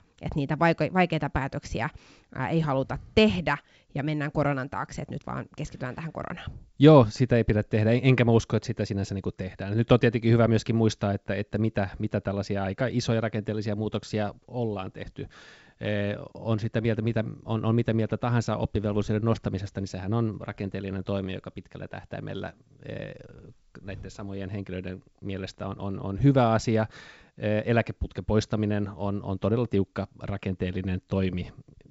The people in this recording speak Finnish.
että niitä vaikeita päätöksiä ää, ei haluta tehdä ja mennään koronan taakse, että nyt vaan keskitytään tähän koronaan. Joo, sitä ei pidä tehdä, enkä mä usko, että sitä sinänsä niin kuin tehdään. Nyt on tietenkin hyvä myöskin muistaa, että, että mitä, mitä tällaisia aika isoja rakenteellisia muutoksia ollaan tehty on sitä mieltä, mitä, on, on mitä mieltä tahansa oppivelvollisuuden nostamisesta, niin sehän on rakenteellinen toimi, joka pitkällä tähtäimellä näiden samojen henkilöiden mielestä on, on, on hyvä asia. Eläkeputken poistaminen on, on todella tiukka rakenteellinen toimi,